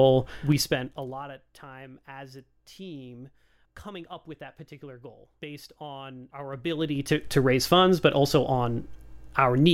goal we spent a lot of time as a team coming up with that particular goal based on our ability to, to raise funds but also on our